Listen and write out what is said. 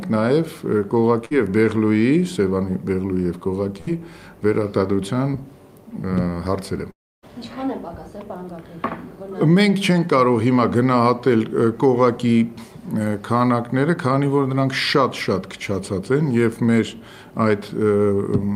նաև Կողակի եւ Բեղլուի, Սևանի Բեղլուի եւ Կողակի վերարտադրության հարցերը։ Ինչքան է պակասել պարանգակը։ Մենք չենք կարող հիմա գնահատել Կողակի քանակները, քանի որ նրանք շատ-շատ քչացած են եւ մեր այդ